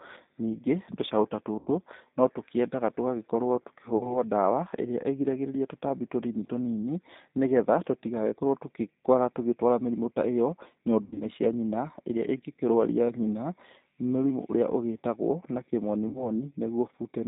Ningĩ, tũcau ta tũtũ tũkĩendaga tũgagĩkorwo tũkĩhũrwo ndawa ĩrĩa ĩgiragĩrĩria tũtabi tũnini tũnini nĩgetha tũtigagĩkorwo tugĩtwara mĩrimũ ta ĩyo nyondo-inĩ cia nyina, ĩrĩa ĩngĩkĩrwaria nyina mũrimũ ũrĩa ũgĩtagwo na kĩmonimoni nĩguo foot and